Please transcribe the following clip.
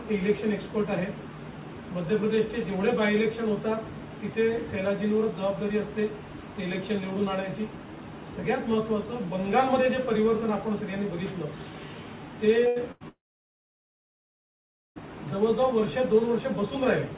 ते election expert आहेत मध्य प्रदेशचे जेवढे बाय इलेक्शन होतात तिथे कैलाजींवरच जबाबदारी असते ते इलेक्शन निवडून आणायची सगळ्यात महत्त्वाचं बंगालमध्ये जे परिवर्तन आपण सगळ्यांनी बघितलं ते जवळजवळ वर्ष दोन वर्ष बसून राहिले